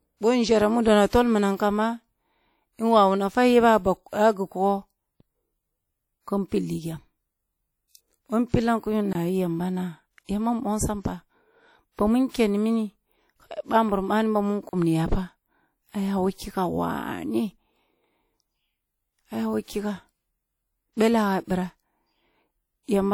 boh nȝhere mudo na tol minang kamba nwawuna fwah yebe a ghi kogho kin pilli gyam, ɓoh npillam kin yu nabi yamba na yamba nbongsang fa ba mun kene mini, ɓamburun ɓana mu kumniya ta a ya wo ki’ah wane ayawo kiah belagha ɓura, yamba